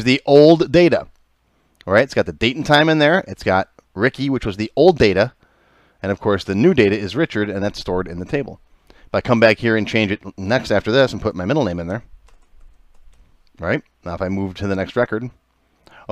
the old data. All right, it's got the date and time in there. It's got Ricky, which was the old data. And of course, the new data is Richard, and that's stored in the table. If I come back here and change it next after this and put my middle name in there, right? Now if I move to the next record,